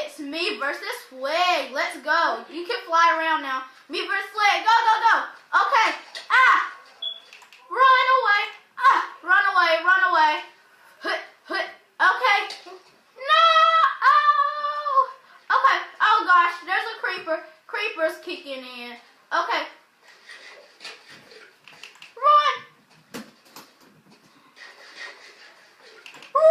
it's me versus Swag. Let's go. You can fly around now. gosh, there's a creeper. Creeper's kicking in. Okay. Run!